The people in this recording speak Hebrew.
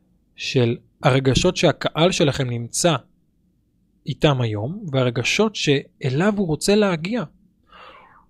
של הרגשות שהקהל שלכם נמצא איתם היום, והרגשות שאליו הוא רוצה להגיע.